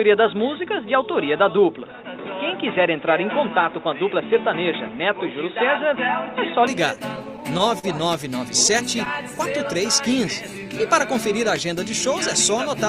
maioria das músicas de autoria da dupla quiser entrar em contato com a dupla sertaneja Neto e Júlio César, é só ligar 9997 4315. E para conferir a agenda de shows é só anotar